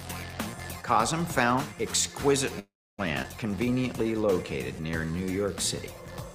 Cosm found exquisite land conveniently located near New York City.